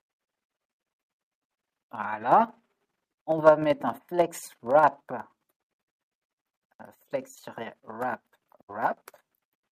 Voilà. On va mettre un flex wrap. flex wrap wrap